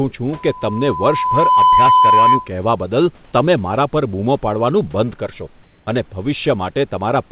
છું કે તમને વર્ષભર અભ્યાસ કરવાનું કહેવા બદલ તમે મારા પર બૂમો પાડવાનું બંધ કરશો અને ભવિષ્ય માટે તમારા